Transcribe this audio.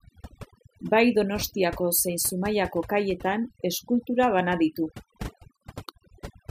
Bai Donostiako zein Zumaiako kaietan eskultura bana ditu.